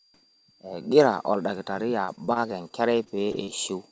egira oldakitari abak enkerai pee ishiu